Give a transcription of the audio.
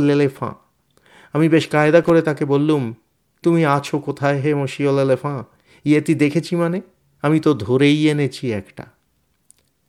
লেলেফাঁ আমি বেশ কায়দা করে তাকে বললুম তুমি আছো কোথায় হে মশিও লেলেফাঁ ইয়েতি দেখেছি মানে আমি তো ধরেই এনেছি একটা